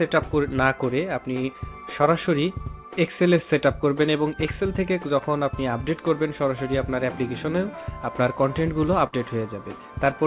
set up না করে আপনি সরাসরি এক্সেলে সেট আপ করবেন এবং এক্সেল থেকে যখন আপনি আপডেট করবেন সরাসরি আপনার অ্যাপ্লিকেশনেও আপনার কন্টেন্টগুলো আপডেট হয়ে যাবে তারপর